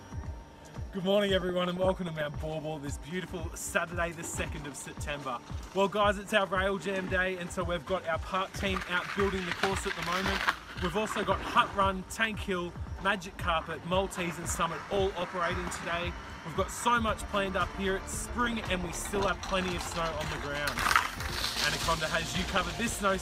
Good morning everyone and welcome to Mount Baw Baw this beautiful Saturday the 2nd of September. Well guys it's our rail jam day and so we've got our park team out building the course at the moment. We've also got Hut Run, Tank Hill, Magic Carpet, Maltese and Summit all operating today. We've got so much planned up here. It's spring and we still have plenty of snow on the ground. Anaconda has you covered this snow